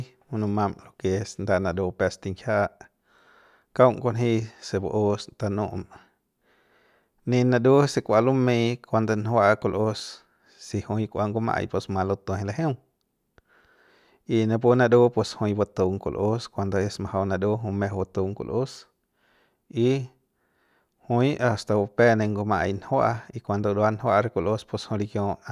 munumam lo ke es nda naru pestinkjia kaung kunji se vo'us tanu'um ne naru se kua lumei kuando nju'a'a kul'us si jui kua nguma'ai pus ma lutujue' lajeung y napu naru pus jui vatung kul'us kuando es majau naru jui mejeu vatung kul'us y jui asta bupe ne nguma'ai njua'a y kuando burua njua'a re kul'us pus jui likiu